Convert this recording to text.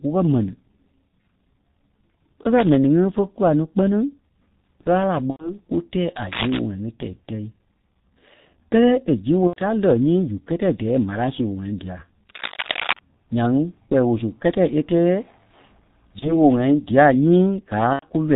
kukɛ mɛni kpɛli ta m̀ɛnii ŋí fe kula ní kpɛ́ni Ɣâla ɓé kú tɛɛ a zii-woo-ŋai ŋí tɛi-tɛ́i. Kɛ́lɛ è zii-woo da lɛ́ nyii zu kɛ́tɛi dɛɛ m̀araŋ sii woo ŋa ŋí dia. Nyaŋ kpɛlɛɛ woo su kɛ́tɛ é tɛɛ zii-woo-ŋai dia nyii gáa kú